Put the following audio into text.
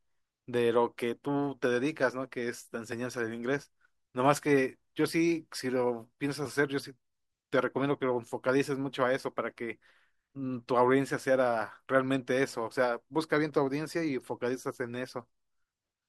de lo que tú te dedicas, ¿no? Que es la enseñanza del inglés. Nomás que yo sí, si lo piensas hacer, yo sí te recomiendo que lo focalices mucho a eso para que mm, tu audiencia sea realmente eso. O sea, busca bien tu audiencia y focalizas en eso.